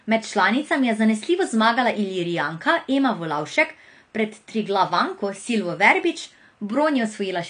Med članicami je zanesljivo zmagala ilirijanka Ema Volavšek pred triglavanko Silvo Verbič, bron je osvojila